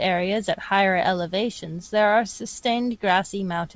areas at higher elevations there are sustained grassy mountain